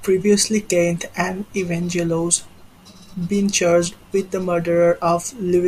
Previously Keith and Evangelos been charged with the murder of Lewis